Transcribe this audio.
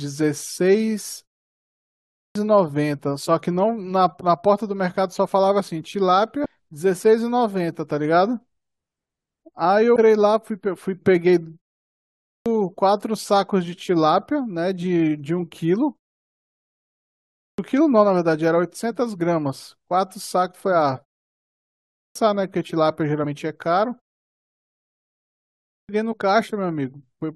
dezesseis e noventa Só que não na, na porta do mercado só falava assim, tilápia dezesseis e noventa tá ligado? Aí eu entrei lá, fui, pe- fui peguei quatro, quatro sacos de tilápia, né, de, de um quilo um quilo não, na verdade, era 800 gramas. Quatro sacos, foi, ah, compensar, né? Porque tilápia geralmente é caro. cheguei no caixa, meu amigo, fui